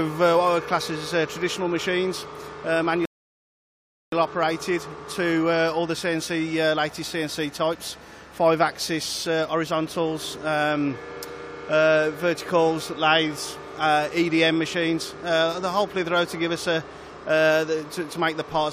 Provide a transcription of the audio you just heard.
uh, what we class as uh, traditional machines, uh, manual operated, to uh, all the CNC, latest CNC types, five axis horizontals. Um, uh, verticals, lathes, uh, EDM machines. Uh, hopefully they're to give us a, uh, the, to, to, make the parts